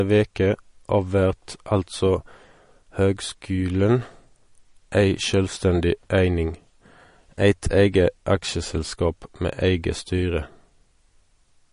veke av vert altså høgskulen ei sjølvstendig eining, eit eige aksjeselskap med eige styre.